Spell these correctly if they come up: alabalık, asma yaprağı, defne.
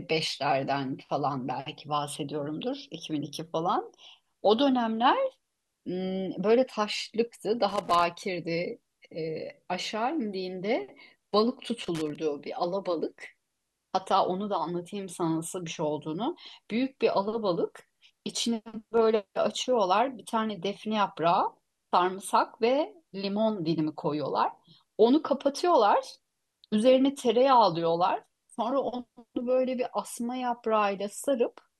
falan belki bahsediyorumdur. 2002 falan. O dönemler m, böyle taşlıktı, daha bakirdi. E, aşağı indiğinde balık tutulurdu bir alabalık. Hatta onu da anlatayım sana nasıl bir şey olduğunu. Büyük bir alabalık. İçini böyle açıyorlar. Bir tane defne yaprağı, sarımsak ve limon dilimi koyuyorlar. Onu kapatıyorlar. Üzerine tereyağı alıyorlar. Sonra onu böyle bir asma yaprağıyla sarıp